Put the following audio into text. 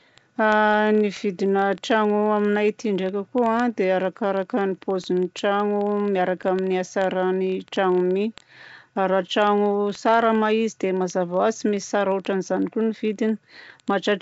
A ny vidina tragno aty aminay aty ndraika koa dia arakaraka ny pôzin'ny tragno miaraka amin'ny hatsaran'ny tragno mi. Raha tragno tsara ma izy dia mazava ho azy tsy maintsy tsara ôtran'izany koa ny vidiny. Mahatratra